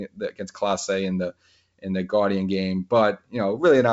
the, against Clase in the in the Guardian game, but you know, really an